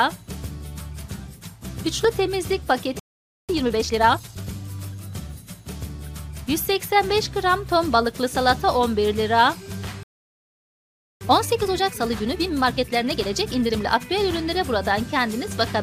Üçlü temizlik paketi 25 lira. 185 gram ton balıklı salata 11 lira. 18 Ocak Salı günü BİM marketlerine gelecek indirimli aktüel ürünlere buradan kendiniz